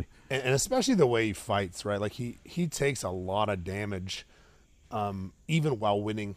so, and, and especially the way he fights, right? Like he he takes a lot of damage, um, even while winning.